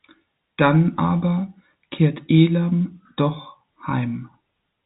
Dann aber kehrt Elam doch heim.